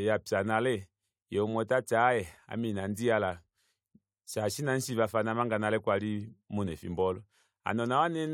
yapya nale yeeumwe otati aaye ame inandihala aayo shaashi inamushiivafana nawa nale manga mwali pamwe efimbo oolo hano onawa nee